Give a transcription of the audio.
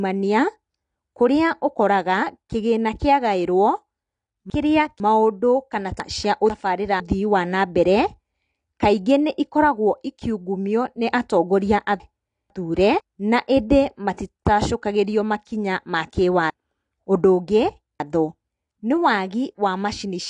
ũngumania kũrĩa ũkoraga kĩgĩna kĩrĩa kĩagaĩirwo maũndũ kana tabarĩra cia ũthii wa na mbere kaingĩ nĩikoragwo ikiungumio nĩ atongoria athure na ĩndĩ matitacũkagĩrio makinya ma kĩwatho. Ũndũ ũngĩ nĩ waagi wa macini